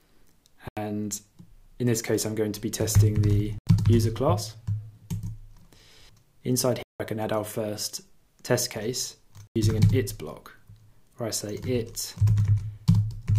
And in this case, I'm going to be testing the user class. Inside I can add our first test case using an it block or I say it